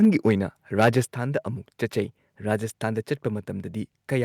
ꯃꯊꯪꯒꯤ ꯑꯣꯏꯅ ꯔꯥꯖꯁꯊꯥꯟꯗ ꯑꯃꯨꯛ ꯆꯠꯆꯩ ꯔꯥꯖꯁꯊꯥꯟꯗ ꯆꯠꯄ ꯃꯇꯝꯗꯗꯤ ꯀꯌꯥ